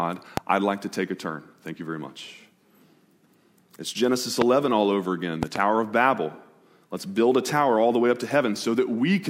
God. I'd like to take a turn. Thank you very much. It's Genesis 11 all over again, the Tower of Babel. Let's build a tower all the way up to heaven so that we can